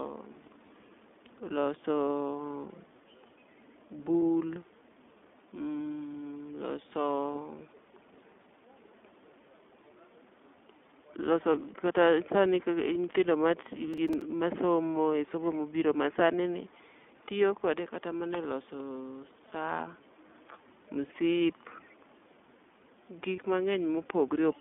bul, loso loso kata sani nyithindo ma somo e somo mobiro masani ni tiyo kode kata maneloso saa, msip, gik mang'ey mopogre